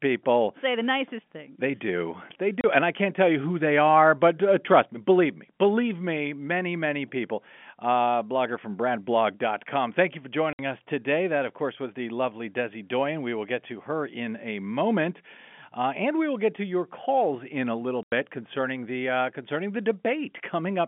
people. Say the nicest things. They do. They do. And I can't tell you who they are, but uh, trust me, believe me, believe me, many, many people. Uh, blogger from bradblog.com. Thank you for joining us today. That, of course, was the lovely Desi Doyen. We will get to her in a moment. Uh, and we will get to your calls in a little bit concerning the uh, concerning the debate coming up